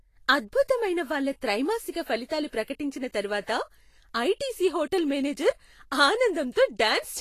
అద్భుతమైన వాళ్ళ త్రైమాసిక ఫలితాలు ప్రకటించిన తర్వాత ఐటీసీ హోటల్ మేనేజర్ ఆనందంతో డాన్స్